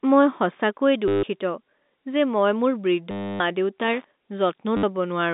মই সঁচাকৈয়ে দুঃখিত যে মই মোৰ বৃদ্ধ মা দেউতাৰ যত্ন ল'ব নোৱাৰো।